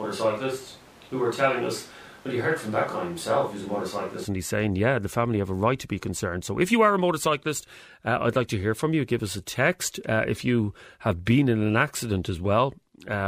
motorcyclists who were telling us, well, you heard from that guy himself who's a motorcyclist, and he's saying, yeah, the family have a right to be concerned. So if you are a motorcyclist, uh, I'd like to hear from you. Give us a text. Uh, if you have been in an accident as well,